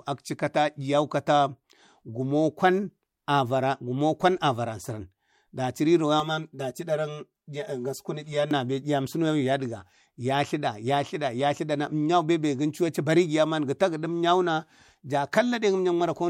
akchi kata 'yi diyan kata gumo kwan avarau gumu kwan avara sərən. Dachi di roro yau man dachi dəran gaskunu yi yan nabe yayan əmsuno yadga yadga. Yatlaɗa yatlaɗ na əmnyau bembem gənchu achi barigi yauman gə tagədu amnyau naja kalla ɗen əmnyən marakwauna